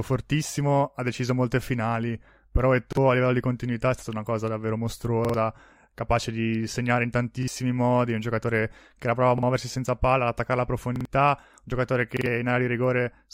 fortissimo, ha deciso molte finali, però Eto a livello di continuità è stata una cosa davvero mostruosa, capace di segnare in tantissimi modi, un giocatore che era prova a muoversi senza palla, ad attaccare la profondità, un giocatore che in area di rigore